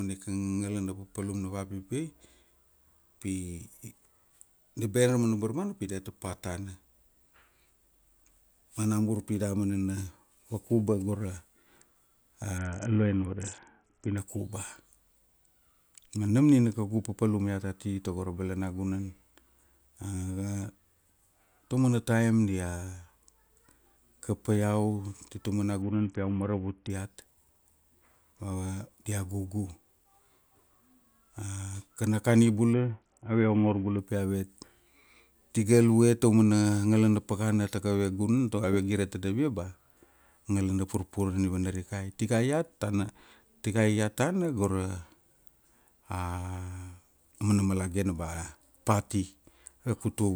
ika ngalana papalum navapipia, pi na ben ra mana barmana pi diata pat ta na. Ma namur pi damana na vakuba go ra lo en oda pina kuba, ma nam nina kaugu papalum iat ati tago ra balanagunan, taumana taim dia kapa iau tai taumana gunan pi iau maravut diat, dia gugu. Kan a kani bula ave ongor bula pi ave tigal vue taumana ngalana pakana ta kaveve gunan tago ave gire tadapia bea, ngalana purpuruan nina vanarikai, tikai iat tana tikai iat tana gora aumana malagene ba pati, da kutu